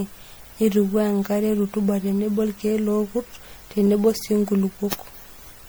oleng',neitukuoo enkare rutuba tenebo ilkeek loorkurt tenebo sii nkulukuok.